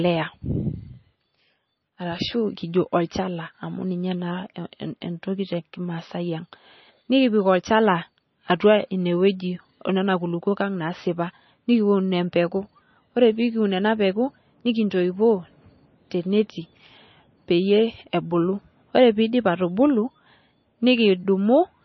orashu olchala amu ninye naa entoki tekimaasai ang, nikipik olchala atua ineweji atua nena kulupuok ang naasipa ,nikiun empegu ore pee kiun ena peeku ,nikintoipoo tenetii peyie embuku, ore pee eidip atubulu ,nekidumu